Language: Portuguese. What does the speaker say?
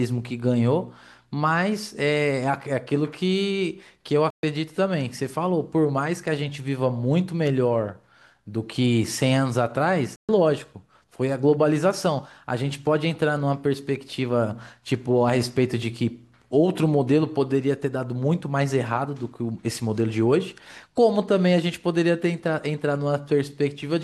que ganhou, mas é, é aqu- é aquilo que, que eu acredito também, que você falou, por mais que a gente viva muito melhor do que 100 anos atrás, lógico, foi a globalização a gente pode entrar numa perspectiva, tipo, a respeito de que outro modelo poderia ter dado muito mais errado do que o- esse modelo de hoje, como também a gente poderia tentar entrar numa perspectiva de